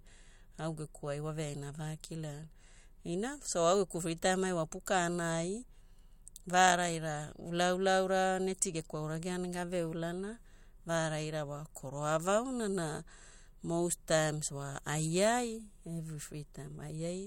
no auramo ama apiana kwalana au arawaku no ekala lewalekwana veaira no akoo venirana waila ne au no ie lakapiai skuli wa ne negawa au free time aikina oe oe oe ne waila waila waila ne nega. Auna free time eve full time na wa kwalana